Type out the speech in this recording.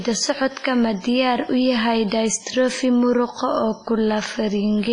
hidda-socodka ma diyaar u yahay dystrophy muruqa oculopharyngealka?